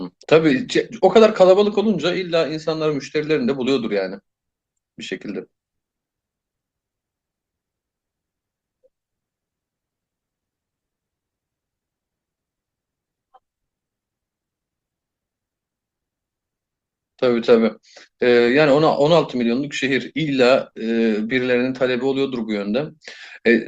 Tabii ce- o kadar kalabalık olunca illa insanlar müşterilerini de buluyordur yani bir şekilde. Tabii tabii. Ee, yani ona 16 milyonluk şehir illa e, birilerinin talebi oluyordur bu yönde. E,